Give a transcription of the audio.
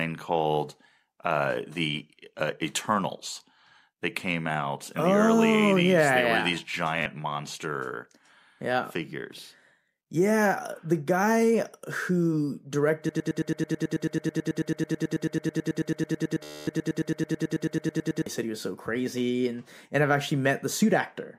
called uh, the uh, Eternals that came out in the oh, early 80s. Yeah, they yeah. were these giant monster yeah. figures. Yeah, the guy who directed said he was so crazy, and and I've actually met the suit actor.